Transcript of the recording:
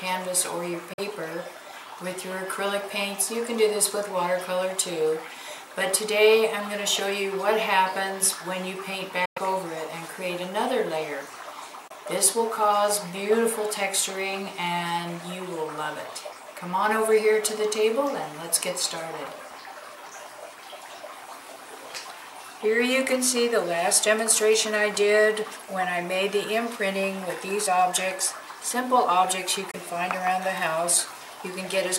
canvas or your paper with your acrylic paints. You can do this with watercolor too. But today I'm going to show you what happens when you paint back over it and create another layer. This will cause beautiful texturing and you will love it. Come on over here to the table and let's get started. Here you can see the last demonstration I did when I made the imprinting with these objects. Simple objects you can find around the house. You can get as